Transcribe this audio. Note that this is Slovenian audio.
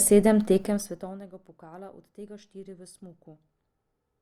sedem tekem svetovnega pokala, od tega štiri v smuku.